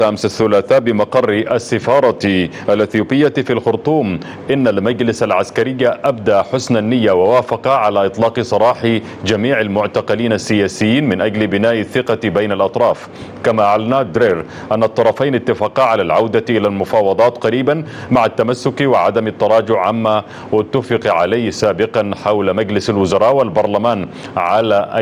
امس الثلاثاء بمقر السفارة الاثيوبية في الخرطوم إن المجلس العسكري أبدى حسن النية ووافق على إطلاق سراح جميع المعتقلين السياسيين من أجل بناء الثقة بين الأطراف كما أعلن درير أن الطرفين اتفقا على العودة إلى المفاوضات قريبا مع التمسك وعدم التراجع عما اتفق عليه سابقا حول مجلس الوزراء والبرلمان على أن